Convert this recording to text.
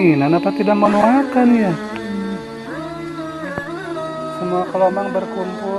kedinginan? Apa tidak mau makan ya? semua kelomang berkumpul